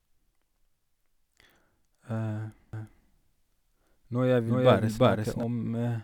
Nå jeg vil bare snakke om